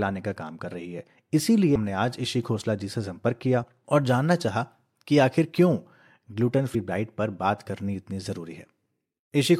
फैलाने का काम कर रही है इसीलिए हमने आज इसी खोसला जी से संपर्क किया और जानना चाहा कि आखिर क्यों ग्लूटेन फ्री डाइट पर बात करनी इतनी ज़रूरी है ईशी